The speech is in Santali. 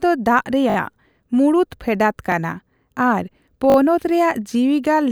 ᱫᱚ ᱫᱟᱜ ᱨᱮᱭᱟᱜ ᱢᱩᱲᱩᱫ ᱯᱷᱮᱰᱟᱛ ᱠᱟᱱᱟ ᱟᱨ ᱯᱚᱱᱚᱛ ᱨᱮᱭᱟᱜ ᱡᱤᱣᱤᱜᱟᱨ